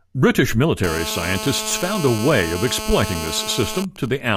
British military scientists found a way of exploiting this system to the